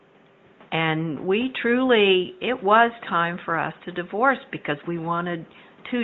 And we truly, it was time for us to divorce because we wanted two